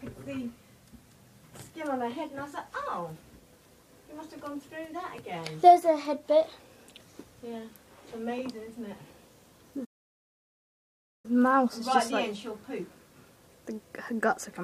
could see skin on her head, and I was like, oh, you must have gone through that again. There's a head bit. Yeah, it's amazing, isn't it? This mouse is right just at the like end, she'll poop. The her guts are coming